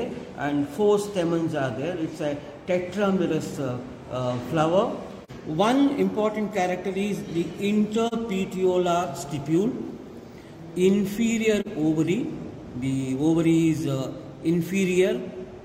and four stamens are there, it's a tetramerous uh, uh, flower one important character is the interpetiolar stipule, inferior ovary. The ovary is uh, inferior.